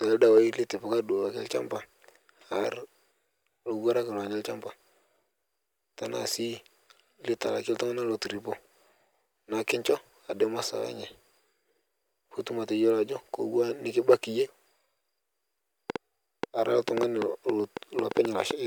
kebaa irkeek litipika olchamba AR elowuarak onya olchamba tenaa sii etalaa iltung'ana kotoripo naa ekinjoo aja masawa enye pee eyiolou Ajo kaja nikibaiki eyie era oltung'ani olopeny